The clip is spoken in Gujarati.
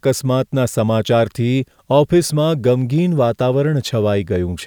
અકસ્માતના સમાચારથી ઓફિસમાં ગમગીન વાતાવરણ છવાઈ ગયું